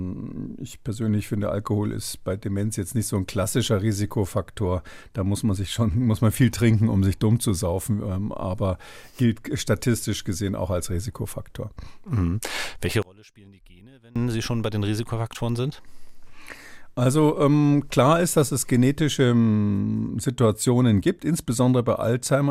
Ähm, ich persönlich finde, Alkohol ist bei Demenz jetzt nicht so ein klassischer Risikofaktor. Da muss man sich schon, muss man viel trinken, um sich dumm zu saufen, ähm, aber gilt statistisch gesehen auch als Risikofaktor. Mhm. Welche Rolle spielen die Gene, wenn sie schon bei den Risikofaktoren sind? Also ähm, klar ist, dass es genetische ähm, Situationen gibt. Insbesondere bei Alzheimer